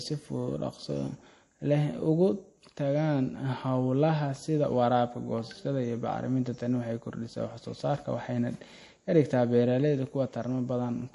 si fudud oo dhaqso leh u gutaan hawlahooda sida waraabka, goosashada iyo bacriminta. Tani waxay kordhisaa wax soo saarka waxayna ka dhigtaa beeraha kuwo tartan badan